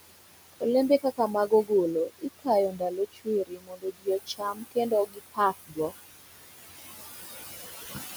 Olembe kaka mag ogolo ikayo e ndalo chwiri mondo ji ocham kendo gipakgo.